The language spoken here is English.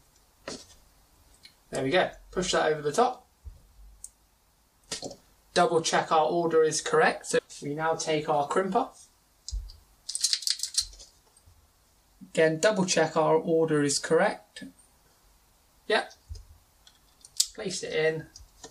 There we go, push that over the top double check our order is correct. So we now take our crimper. Again, double check our order is correct. Yep. Place it in